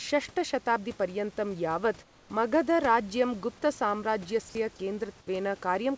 षष्ठशताब्दिपर्यन्तं यावत् मगधराज्यं गुप्तसाम्राज्यस्य केन्द्रत्वेन कार्यं